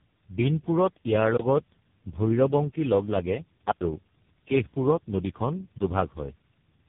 বিনপুৰত ইয়াৰ লগত ভৈৰবংকী লগ লাগে, আৰু কেশপুৰত নদীখন দুভাগ হয়।